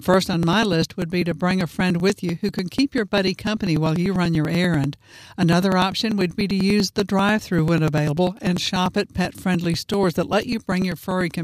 First on my list would be to bring a friend with you who can keep your buddy company while you run your errand. Another option would be to use the drive through when available and shop at pet friendly stores that let you bring your furry